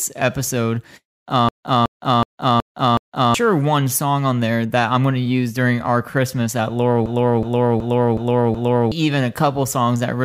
episode, um, sure one song on there that I'm going to use during our Christmas at Laurelwood, even a couple songs that